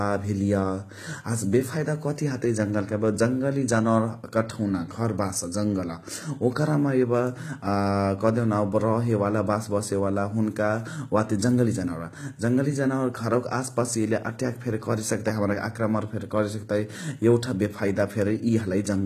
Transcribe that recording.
भेलिया हसे बेफाइदा कथि हतइ जङ्‌गलक जङ्‌गली जनावरक ठउना, घरबास जङ्‌गल, ओकरामा यब कदेहुन रहेवाला बास बसे वाला हुनका वाते जङ्‌गली जनावर । जङ्‌गली जनावर घरवाक आसपास यइले अटेक करेसकतई आक्रमण फेरि करे सकतश यउठा बेफाइदा फेरि इय हलइ